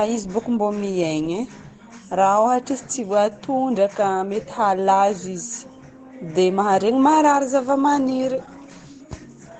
izy boko mba miaina e. Raha ôhatra izy tsy voatondraka mety halazo izy. Dia maharegny marary zavamaniry.